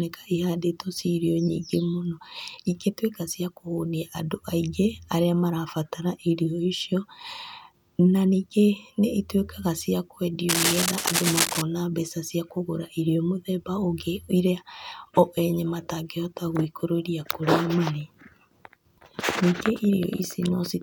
ihandĩtwo ciĩ irio nyingĩ mũno, na ingĩtuĩka cia kũhũnia andũ aingĩ arĩa marabatara irio icio. Na ningĩ nĩituĩkaga cia kwendio nĩgetha andũ makona mbeca cia kũgũra irio mũthemba ũngĩ ĩrĩa o ene matangĩhota gwĩkũrĩria kũrĩa marĩ. Ningĩ irio ici no